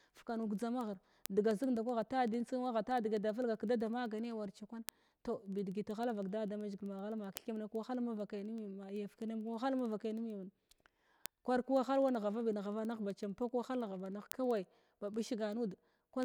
fkanu kjzama ghir daga zəg nda kwəy agha tabən tsum agha ta daga da vəlgakadada magnəy war tsi kwan bi dəgat ghalav vak dadamazgəl ma kth kəyarn ka wahala mava kay nay məyyam ma yafkəyaman ka wahal ma vəkəy nəməyyam kwar ka wahal wa ngha vabi ngha vənəg ba chumpok wahal ngha va nəg bishgan nuda kwa